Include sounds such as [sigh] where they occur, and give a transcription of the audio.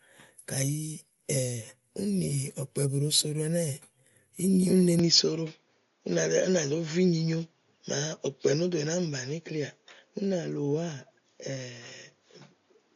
kàyi [hesitation] únì nì ɔkpɛ̀ bù ɖo so ɖo ɛnɛ́ɛ ínyi úni ne ni soɖo. Ú nàzó ú nàzó vu ínyi nyomàa ɔ̀kpɛ nó ɖo nàáa mì bàni ikleàà. Únà lèe ùwáà